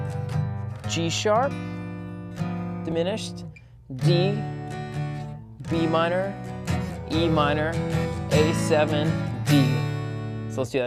G sharp, diminished, D, B minor, E minor, A7, D. So let's do that